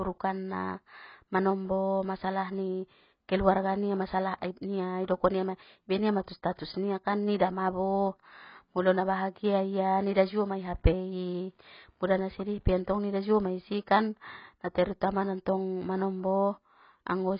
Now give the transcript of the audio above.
keburukan na namarhapei manombo, masalah ni keluarga nia masalah aib nia idokon ia ibaen ia ma tu statusnia kan nida mabo molo na bahagia ia nida juo ma i hapei pula na sedih pe iantong nida juo ma isikan na terutama na ntong manombo anggo